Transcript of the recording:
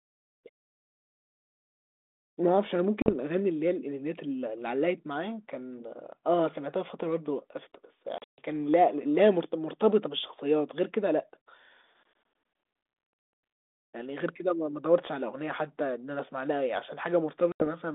ما اعرفش انا ممكن الاغاني اللي هي الانميات اللي اللي علقت معايا كان اه آه، سمعتها فتره برضه وقفت بس عشان كان لا لا مرت- مرتبطه بالشخصيات غير كده لا يعني غير كده ما ما دورتش على اغنيه حتى ان انا اسمع لها يعني عشان حاجه مرتبطه مثلا